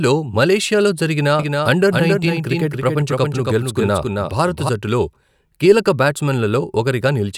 మలేషియాలో జరిగిన under nineteen cricket ప్రపంచ కప్ను గెలుచుకున్న భారత జట్టులో కీలక బ్యాట్స్మెన్లలో ఒకరిగా నిలిచాడు.